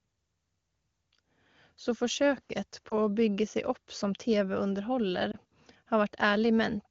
Så forsøket på å bygge seg opp som TV-underholder har vært ærlig ment.